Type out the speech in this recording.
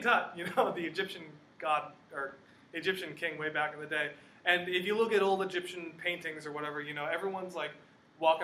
Tut, you know, the Egyptian god or Egyptian king way back in the day. And if you look at old Egyptian paintings or whatever, you know, everyone's like walking